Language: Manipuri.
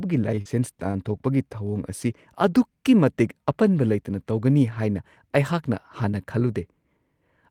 ꯊꯧꯕꯒꯤ ꯂꯥꯏꯁꯦꯟꯁ ꯇꯥꯟꯊꯣꯛꯄꯒꯤ ꯊꯧꯋꯣꯡ ꯑꯁꯤ ꯑꯗꯨꯛꯀꯤ ꯃꯇꯤꯛ ꯑꯄꯟꯕ ꯂꯩꯇꯅ ꯇꯧꯒꯅꯤ ꯍꯥꯏꯅ ꯑꯩꯍꯥꯛꯅ ꯍꯥꯟꯅ ꯈꯜꯂꯝꯗꯦ ꯫